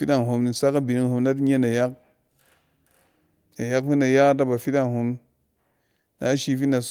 bafidang hom ni in sak abining hom na di nye yit nayak. Nayak fi nda yat na ba fidang hom, na ashi fin da